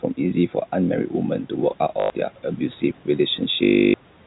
from easy for unmarried women to walk out of their abusive relationships